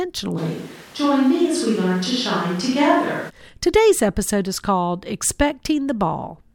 intentionally. Join me as we learn to shine together. Today's episode is called Expecting the Ball.